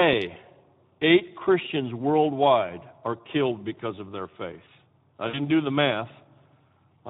day, eight Christians worldwide are killed because of their faith. I do the math on